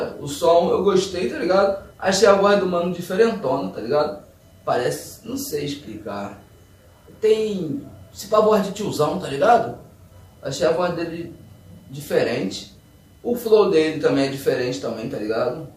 O som eu gostei, tá ligado? Achei a voz do mano diferentona, tá ligado? Parece, não sei explicar. Tem, se tipo pá, voz de tiozão, tá ligado? Achei a voz dele diferente. O flow dele também é diferente também, tá ligado?